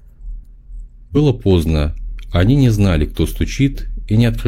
Было поздно, они не знали, кто стучит, и не